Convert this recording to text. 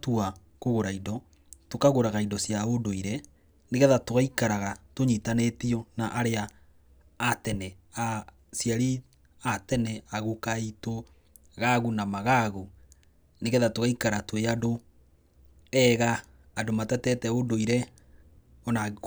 twatua kũgũra indo, tũkagũraga indo cia ũndũire, nĩgetha tũgaikaraga tũnyitanĩtio na arĩa a tene, aciaria a tene, a guka aitũ, gagu na magagu. Nĩgetha tũgaikara tũrĩ andũ ega, andũ matatete ũndũire ona akorwo